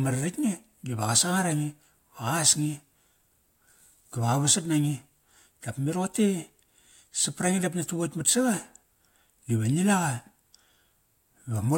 ma raratk nge, diva qa sangar ange va qas nge, ki va qa vasat nange. Dao me roqote i, saprange dap ngia tu votkmat saqa, dive ngi laqa, va mol